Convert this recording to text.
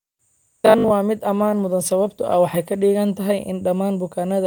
Tani waa mid ammaan mudan sababtoo ah waxay ka dhigan tahay in dhammaan bukaannada